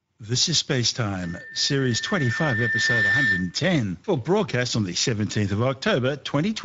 This is Spacetime, Series 25, Episode 110, for broadcast on the 17th of October